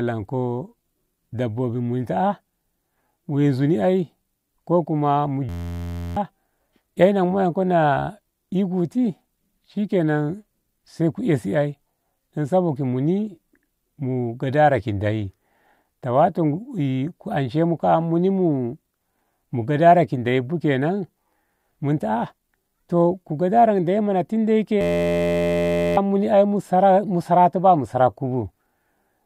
dolanko dabobimu inta a woi zuni ai ko kuma mu eiyo ngu moyanku ikuti shikenan sai ku esi ai don sabok muni mu gyadara ki ndeyi ta wato ku anshenmu ka. a muni mu gyadara ki ndeyi bu kenan mun a ku gyadara ki te mana muni mu saranto baya mu saranku bu